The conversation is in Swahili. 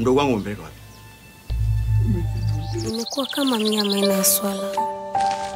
mdogo wangu umempeleka wapi? Nimekuwa kama mnyama aina ya swala